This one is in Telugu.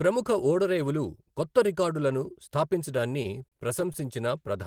ప్రముఖ ఓడరేవులు కొత్త రికార్డులను స్థాపించడాన్ని ప్రశంసించిన ప్రధాన